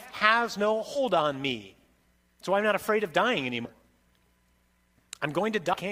has no hold on me. So I'm not afraid of dying anymore. I'm going to die. can't